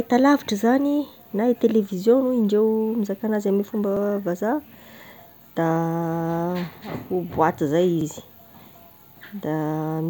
fahitalavitry zagny na e télévision hoy indreo mizaka anazy amin'ny fomba vazaha, da boaty zay izy, da